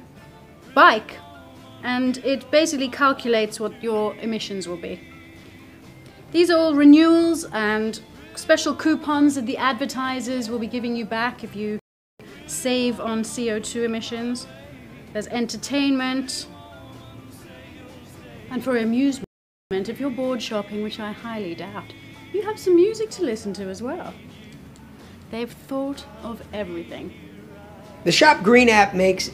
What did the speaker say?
bike, and it basically calculates what your emissions will be. These are all renewals and special coupons that the advertisers will be giving you back if you save on CO2 emissions. There's entertainment. And for amusement, if you're bored shopping, which I highly doubt, you have some music to listen to as well. They've thought of everything. The Shop Green app makes